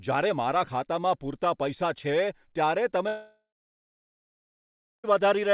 જ્યારે મારા ખાતામાં પૂરતા પૈસા છે ત્યારે તમે વધારી